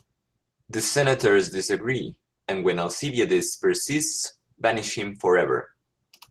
The senators disagree, and, when Alcibiades persists, banish him forever.